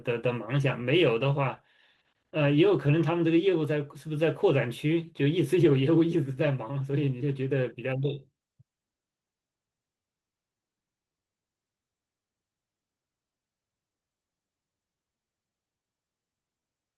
得得忙一下。没有的话，呃，也有可能他们这个业务在是不是在扩展区，就一直有业务一直在忙，所以你就觉得比较累